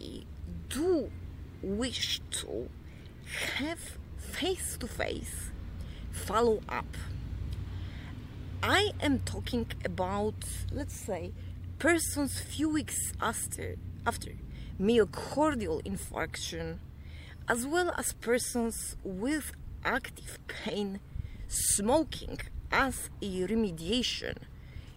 do wish to have face to face follow up I am talking about, let's say, persons few weeks after, after myocardial infarction, as well as persons with active pain, smoking as a remediation,